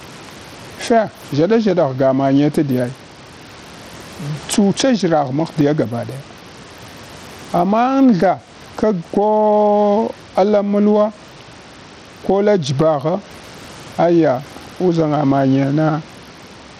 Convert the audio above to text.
geh ʒshaɗa ʒshaɗa ghga manye tidya ai tsutsa ʒshiraghur gabadaya amma antha kag ko ala malwa ko la jibagha aya uzanga manyana